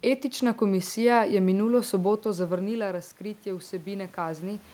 Etična komisija je minulo soboto zavrnila razkritje vsebine kazni,